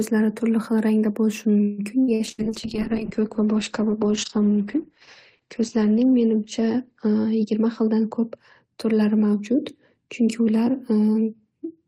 ko'zlari turli xil rangda bo'lishi mumkin. Yashil, jigarrang, ko'k va boshqa b ham bo'lishi mumkin. Ko'zlarning menimcha yigirma xildan ko'p turlari mavjud. Chunki ular